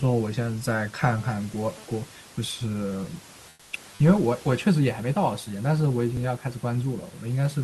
说，我现在在看看国国，就是因为我我确实也还没到时间，但是我已经要开始关注了。我应该是